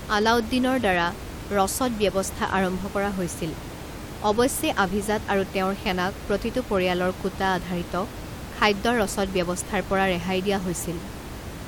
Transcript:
আলাউদ্দিনৰ দ্বাৰা ৰচদ ব্যৱস্থা আৰম্ভ কৰা হৈছিল অৱশ্যে আভিজাত আৰু তেওঁৰ সেনাক প্ৰতিটো পৰিয়ালৰ কোটা আধাৰিত খাদ্য ৰচদ ব্যৱস্থাৰ পৰা ৰেহাই দিয়া হৈছিল।